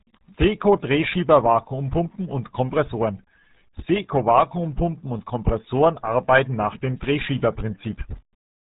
Seco Drehschieber-Vakuumpumpen und -Kompressoren: Seco Vakuumpumpen und Kompressoren arbeiten nach dem Drehschieber-Prinzip.